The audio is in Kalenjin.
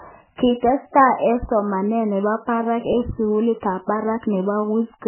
Kitestai eng somanet nebo barak eng sukulit ab barak nebo Wisconsin,